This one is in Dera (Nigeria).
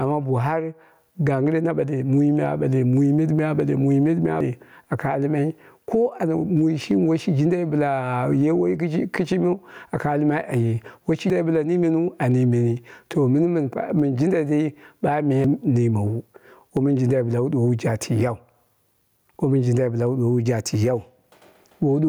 Ammo bo har gangɨre na ɓale, mui me a ɓale, muime ɗɨm a ɓale, mui me ɗɨm a ɓale aka almai ko anya mui shimi woi shi jindai ye wonduwoi kɨshimiu aka almai aye, woishi jindai ɓɨla nii meniu aka almaia niimeni, to mɨnɨ mɨn fata mɨn jindai dai ɓa miyai, wu niimo wu womin jindai miya wu duwowu jatiyau, womin jindai bɨla ɗuwowu jaatiyau, bo